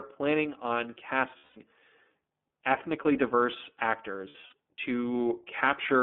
planning on casting ethnically diverse actors to capture,